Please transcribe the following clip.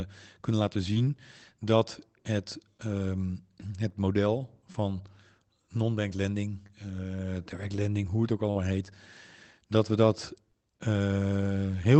kunnen laten zien dat het, ehm, het model van non-bank lending, eh, direct lending, hoe het ook allemaal heet, dat we dat eh, heel